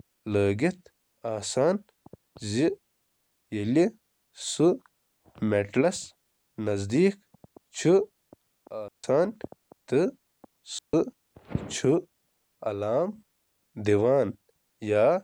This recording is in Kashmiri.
مقناطیسی فیلڈس مسخ